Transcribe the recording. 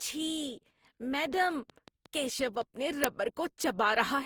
چھی! میڈم، کیشو اپنے ربر کو چبا رہا